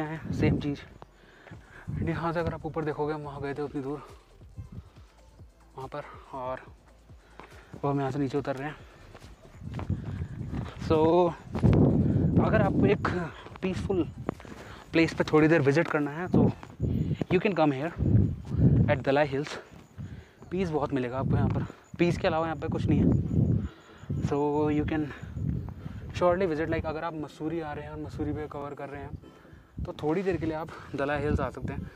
हैं सेम चीज़ यहाँ से अगर आप ऊपर देखोगे हम वहाँ गए थे उतनी दूर वहाँ पर और वो हम यहाँ से नीचे उतर रहे हैं सो so, अगर आपको एक पीसफुल प्लेस पर थोड़ी देर विज़िट करना है तो you can come here at Dalai Hills peace बहुत मिलेगा आपको यहाँ पर पीस के अलावा यहाँ पर कुछ नहीं है so you can surely visit like अगर आप मसूरी आ रहे हैं और मसूरी पे कवर कर रहे हैं तो थोड़ी देर के लिए आप दलाई हिल्स आ सकते